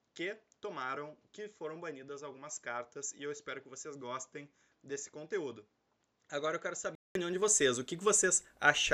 que tomaram, que foram banidas algumas cartas e eu espero que vocês gostem desse conteúdo. Agora eu quero saber a opinião de vocês. O que vocês acharam